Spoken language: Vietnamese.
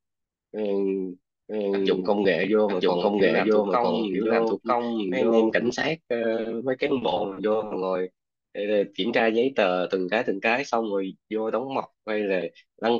ừ, áp dụng công nghệ vô mà còn kiểu làm thủ công vô mấy anh em cảnh sát ờ, mấy cán bộ mà vô mà ngồi ờ, kiểm tra giấy tờ từng cái từng cái xong rồi vô đóng mộc hay là lăn